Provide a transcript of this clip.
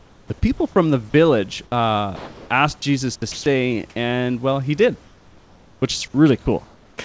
the people from the village uh, asked Jesus to stay, and well, he did, which is really cool.